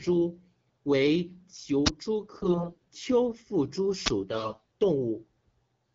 蛛为球蛛科丘腹蛛属的动物。